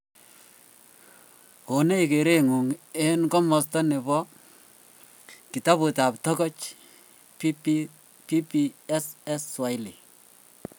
Konech kerengung en komosta nebo Facebook, BBCSwahili.